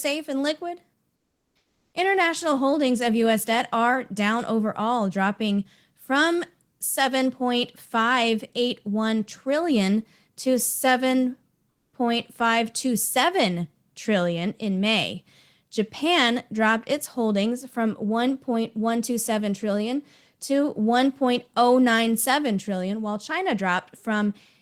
safe and liquid? International holdings of US debt are down overall, dropping from 7.581 trillion to 7.527 trillion in May. Japan dropped its holdings from 1.127 trillion to 1.097 trillion, while China dropped from